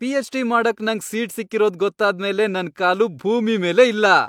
PhD. ಮಾಡಕ್ ನಂಗ್ seat ಸಿಕ್ಕಿರೋದ್ ಗೊತ್ತಾದ್ಮೇಲೆ ನನ್ ಕಾಲು ಭೂಮಿ ಮೇಲೇ ಇಲ್ಲ.